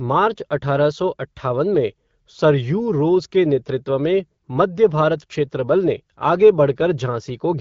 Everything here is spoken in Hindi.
मार्च अठारह सौ अट्ठावन में, सर ह्यू रोज के नेतृत्व में मध्य भारत क्षेत्र बल ने आगे बढ़कर झांसी को